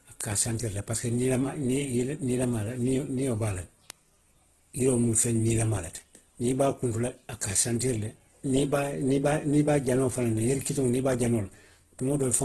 ka a santiiri le parsiko niilamaa, niŋ i ye, niilamaa. loŋ, nio, nio be a la le. Yiroo mu feŋ niilamaa le ti, niŋ i be a kuntu la, a ka a santiiri le. Niŋ i be a, niŋ i be a, niŋ i be a janoo fanaŋ na, yiri kitiŋo niŋ i be a janoo la, tumoo doo